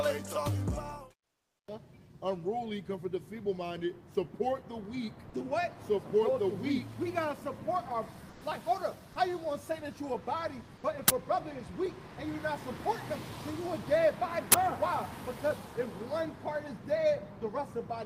unruly, come from the feeble-minded. Support the weak. Do what? Support, support the, the weak. weak. We gotta support our. Like, hold up. How you gonna say that you a body, but if a brother is weak and you're not supporting them, then you a dead body. Bruh. Why? Because if one part is dead, the rest of the body